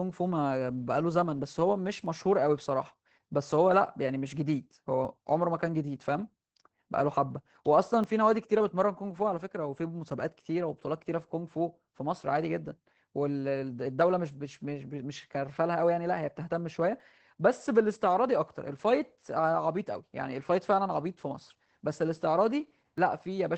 فو ما بقاله زمن بس هو مش مشهور قوي بصراحة بس هو لا يعني مش جديد هو عمره ما كان جديد فاهم بقاله حبه واصلا في نوادي كتيره بتمرن كونج فو على فكره وفي مسابقات كتيره وبطولات كتيره في كونج فو في مصر عادي جدا والدوله مش مش مش مش كارفالها قوي يعني لا هي بتهتم شويه بس بالاستعراضي اكتر الفايت ع- عبيط قوي يعني الفايت فعلا عبيط في مصر بس الاستعراضي لا في يا باشا